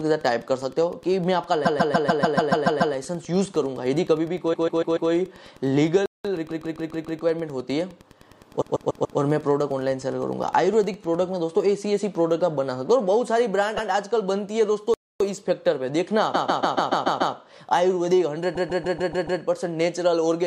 के साथ टाइप कर सकते हो कि मैं आपका लाइसेंस यूज़ करूँगा यदि कभी भी कोई लीगल रिक्वायरमेंट होती है और मैं प्रोडक्ट ऑनलाइन सेल करूँगा आयुर्वेदिक प्रोडक्ट में दोस्तों ऐसी ऐसी प्रोडक्ट आप बना सकते हो और बहुत सारी ब्रांड आजकल बनती है दोस्तों इस फैक्टर पे देखना आप आयुर्वेदिक हंड्रेड नेचुरल ऑर्गेनिक